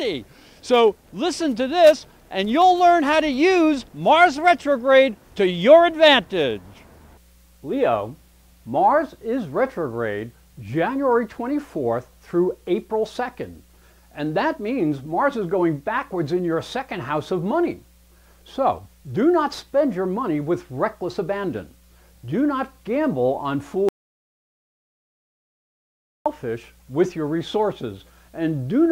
So listen to this and you'll learn how to use Mars retrograde to your advantage. Leo, Mars is retrograde January 24th through April 2nd. And that means Mars is going backwards in your second house of money. So do not spend your money with reckless abandon. Do not gamble on foolish selfish with your resources and do